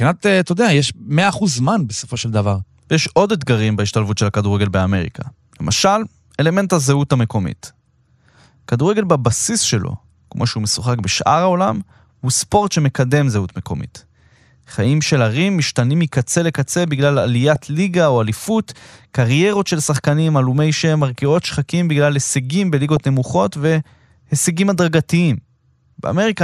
מבחינת, אה, אתה יודע, יש 100% זמן בסופו של דבר. יש עוד אתגרים בהשתלבות של הכדורגל באמריקה. למשל, אלמנט הזהות המקומית. כדורגל בבסיס שלו, כמו שהוא משוחק בשאר העולם, הוא ספורט שמקדם זהות מקומית. חיים של ערים משתנים מקצה לקצה בגלל עליית ליגה או אליפות, קריירות של שחקנים עלומי שם מרקיעות שחקים בגלל הישגים בליגות נמוכות והישגים הדרגתיים. באמריקה